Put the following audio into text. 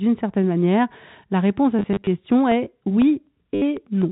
d'une certaine manière, la réponse à cette question est oui et non.